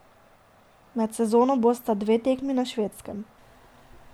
Med sezono bosta dve tekmi na Švedskem.